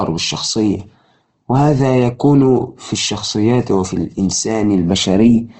على البيانات والتعلم من الأعمال البشرية. الفن يعبر عن المشاعر والتجارب الإنسانية، وهالشيء يصعب تقليدها. بالتالي ممكن نعتبر إنتاج الألات للفن كأداة مساعدة، لكن اللمسة